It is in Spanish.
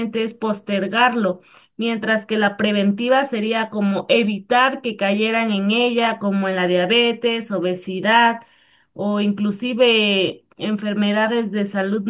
es postergarlo, mientras que la preventiva sería como evitar que cayeran en ella, como en la diabetes, obesidad o inclusive enfermedades de salud